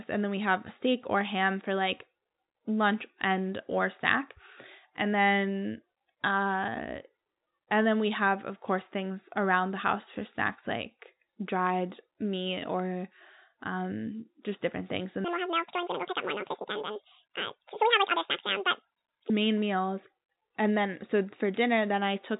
And then we have a steak or ham for like lunch and or snack. And then, uh, and then we have, of course, things around the house for snacks like dried meat or um, just different things. And then we'll have milk. Jordan's going to go pick up more milk this weekend. And uh, so we have like other snacks around, but main meals. And then, so for dinner, then I took